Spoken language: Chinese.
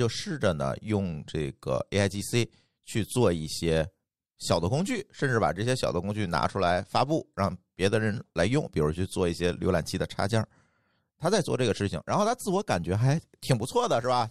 就试着呢用这个 AIGC 去做一些小的工具，甚至把这些小的工具拿出来发布，让别的人来用，比如去做一些浏览器的插件儿。他在做这个事情，然后他自我感觉还挺不错的，是吧？